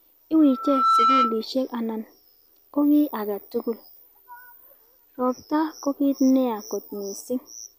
iwiche sukulishek ana ko kit agetukul, ropta ko kit neya kot missing